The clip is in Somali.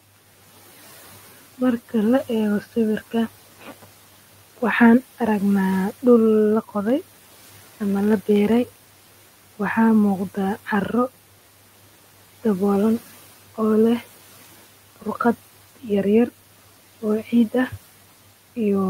Marka laaego sawirka waxaan aragnaa dul laqodhey ama labeerey waxaa muqda caro daboolan oo leh burqad yaryar oo cida iyo